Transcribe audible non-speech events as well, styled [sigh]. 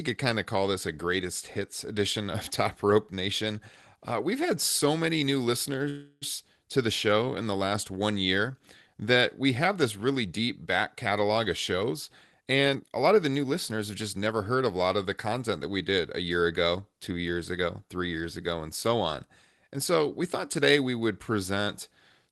you could kind of call this a greatest hits edition of [laughs] Top Rope Nation. Uh, we've had so many new listeners to the show in the last one year that we have this really deep back catalog of shows and a lot of the new listeners have just never heard of a lot of the content that we did a year ago, two years ago, three years ago, and so on. And so we thought today we would present